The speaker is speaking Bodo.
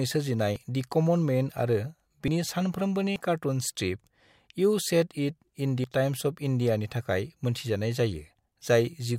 सोरजिनाय, दि क'मन मैन आरो बिनि सानफ्रोमबोनि cartoon strip, you said it in the Times of इंडियानि थाखाय मोनथिजानाय जायो, जाय